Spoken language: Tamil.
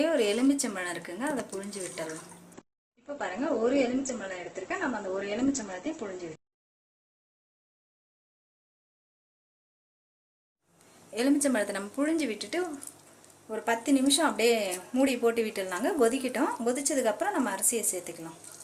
ஒரு எலுமிச்சம்பழம் இருக்குங்க அதை புழிஞ்சு விட்டுடலாம் இப்போ பாருங்கள் ஒரு எலுமிச்சம்பழம் எடுத்துருக்கேன் நம்ம அந்த ஒரு எலுமிச்சம்பழத்தையும் புழிஞ்சு விட்டு எலுமிச்சம்பழத்தை நம்ம புழிஞ்சு விட்டுட்டு ஒரு பத்து நிமிஷம் அப்படியே மூடி போட்டு விட்டுடலாங்க கொதிக்கிட்டோம் கொதிச்சதுக்கப்புறம் நம்ம அரிசியை சேர்த்துக்கலாம்